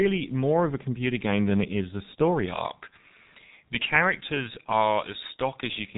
really more of a computer game than it is a story arc. The characters are as stock as you can